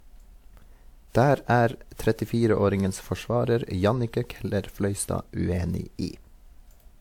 Der er 34-åringens forsvarer Jannicke Keller-Fløystad uenig i.